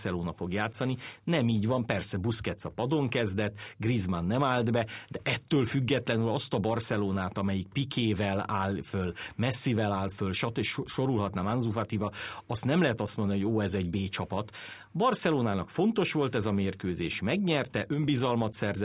Barcelona fog játszani. Nem így van, persze Busquets a padon kezdett, Griezmann nem állt be, de ettől függetlenül azt a Barcelonát, amelyik Pikével áll föl, Messivel áll föl, stb. sorolhatnám Ansu Fatiba, azt nem lehet azt mondani, hogy ó, ez egy B csapat. Barcelonának fontos volt ez a mérkőzés, megnyerte, önbizalmat szerzett,